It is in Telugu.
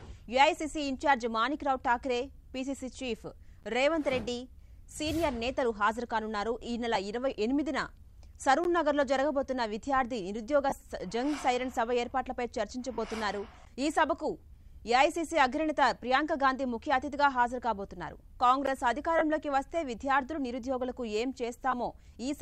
యుఐసీసీ in charge Manikrao Thackeray PCC chief Revanth Reddy senior నేతలు హాజరు కానున్నారు ఈ నెల ఇరవై ఎనిమిదిన సరూన్ నగర్లో జరగబోతున్న విద్యార్థి నిరుద్యోగ జంగ్ సైరన్ సభ ఏర్పాట్లపై చర్చించబోతున్నారు ఈ సభకు ఏఐసీసీ అగ్రనేత ప్రియాంక గాంధీ ముఖ్య అతిథిగా హాజరు కాబోతున్నారు కాంగ్రెస్ అధికారంలోకి వస్తే విద్యార్థులు నిరుద్యోగులకు ఏం చేస్తామో ఈ